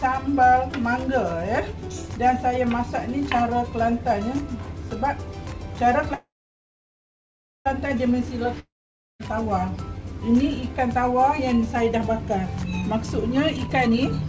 sambal mangga ya. Dan saya masak ni cara Kelantan ya. Sebab cara Kelantan dia mesti letak tawar ini ikan tawar yang saya dah bakar. Maksudnya ikan ni